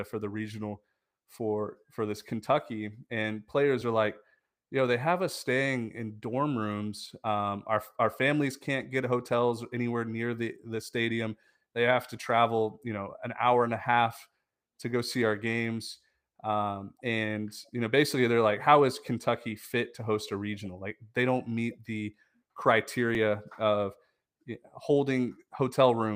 for the regional for for this Kentucky, and players are like, you know, they have us staying in dorm rooms. Um, our our families can't get hotels anywhere near the the stadium. They have to travel, you know, an hour and a half to go see our games. Um, and you know, basically, they're like, how is Kentucky fit to host a regional? Like, they don't meet the criteria of eh, holding hotel rooms